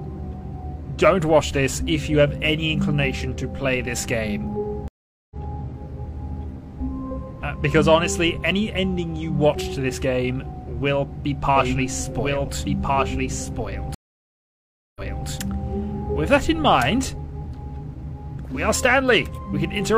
don't watch this if you have any inclination to play this game because honestly, any ending you watch to this game will be partially spoiled. With that in mind, we are Stanley. We can interact